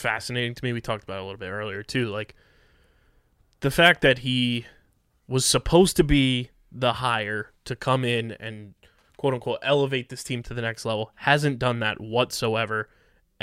fascinating to me. We talked about a little bit earlier too, like the fact that he was supposed to be the hire to come in and quote unquote elevate this team to the next level hasn't done that whatsoever